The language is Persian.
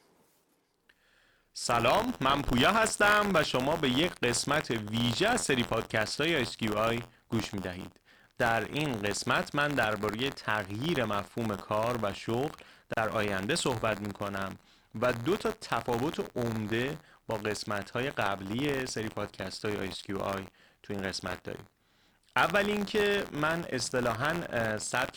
سلام من پویا هستم و شما به یک قسمت ویژه از سری پادکست های آی گوش می دهید. در این قسمت من درباره تغییر مفهوم کار و شغل در آینده صحبت می کنم و دو تا تفاوت عمده با قسمت های قبلی سری پادکست های آی تو این قسمت داریم. اول اینکه من اصطلاحا سبک